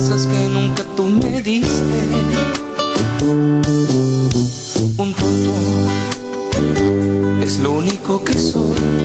que nunca tú me diste.